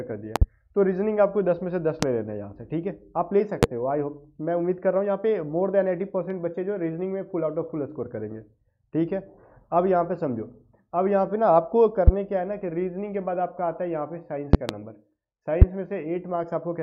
कर दिया तो रीजनिंग आपको 10 में से 10 ले लेना है यहाँ से ठीक है आप ले सकते हो आई होप मैं उम्मीद कर रहा हूँ यहाँ पे मोर देन एटी परसेंट बच्चे जो रीजनिंग में full out of full score करेंगे ठीक है अब यहाँ पे समझो अब यहाँ पे ना आपको करने क्या है ना कि रीजनिंग के बाद आपका आता है यहाँ पे साइंस का नंबर साइंस में से एट मार्क्स आपको